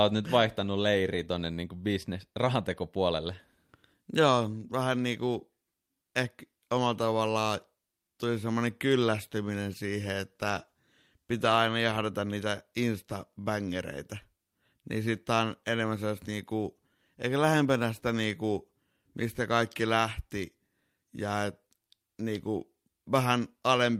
oot nyt vaihtanut leiriä tonne niin kuin business, rahantekopuolelle. Joo, vähän niin kuin ehkä omalla tavallaan tuli semmoinen kyllästyminen siihen, että pitää aina jahdata niitä insta-bängereitä. Niin sitten on enemmän sellaista niinku, eikä lähempänä sitä niinku mistä kaikki lähti ja et, niinku, vähän